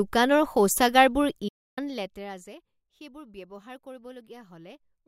দোকানৰ শৌচাগাৰবোৰ ইমান লেতেৰা যে সেইবোৰ ব্যৱহাৰ কৰিবলগীয়া হ'লে